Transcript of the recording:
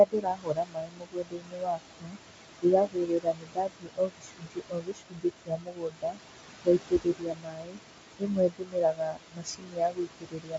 ndĩrahũra maĩ mũgũnda-inĩ wakwa, ndigagĩrĩra nĩ ndathiĩ o gĩcunjĩ o gĩcunjĩ kĩa mũgũnda, ngaitĩrĩrĩa maĩ, rĩmwe ndũmiraga macini ya gũitĩrĩa maĩ